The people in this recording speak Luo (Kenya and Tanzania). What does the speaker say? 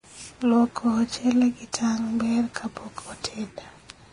luoko ochele kitang' ber kapok oted